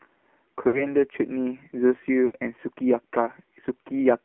Coriander Chutney Zosui and Sukiyaki